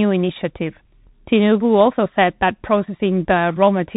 initiative. Tinubu also said that processing the raw